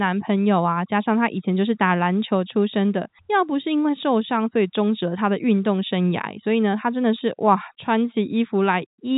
男朋友啊，加上他以前就是打篮球出身的，要不是因为受伤，所以终止了他的运动生涯。所以呢，他真的是哇，穿起衣服来衣